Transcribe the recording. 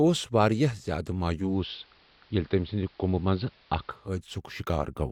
اوٚس واریاہ زیادٕ مایوس ییلِہ تٔمۍ سند كمبہٕ منٛز اکھ حٲدثُک شکار گوٚو